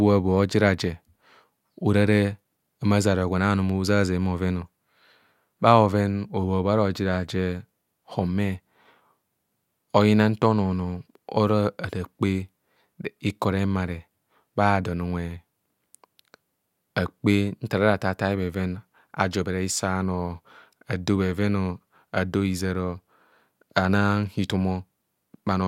bhoa, ojer a rejer, ora re ahumo ara azen aro gwan anum ozezang bhoven. Bha bhoven hobhabhoa ara hojer rafer họmẹ o. Oyina nta ọnọ-họ-ọnọ ora oro okpe ikoremere bha don unwe, akoe nta ara thaathai bheven o, ajobhere hisi a bhanoo, ado bhoven o, ado hiʒaro, anang hithum, bhano o